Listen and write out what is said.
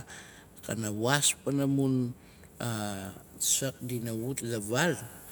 kana waas pana mun sak dina wat la vaal,